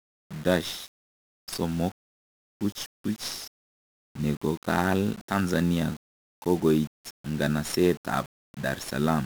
A220-300 nekokaal Tanzania kokoit inganaseet ab Dar es Salaam